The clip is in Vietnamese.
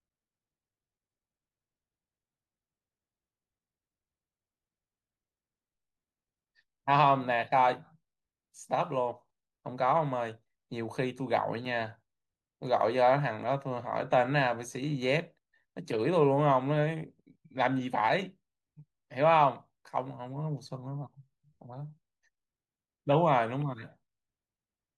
À, không nè coi stop luôn không có ông ơi nhiều khi tôi gọi nha tôi gọi cho thằng đó tôi hỏi tên nào bác sĩ gì Z nó chửi tôi luôn ông nó nói, làm gì phải hiểu không không không có mùa xuân đúng không không có. đúng rồi đúng rồi